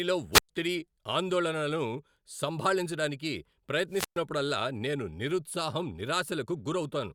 ఒత్తిడి, ఆందోళనలను సంభాళించడానికి ప్రయత్నిస్తున్నప్పుడల్లా నేను నిరుత్సాహం, నిరాశలకు గురవుతాను.